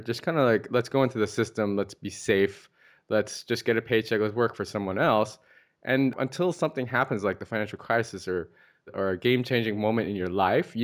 just kind of like let's go into the system, let's be safe, let's just get a paycheck, let's work for someone else. And until something happens like the financial crisis or or a game changing moment in your life, you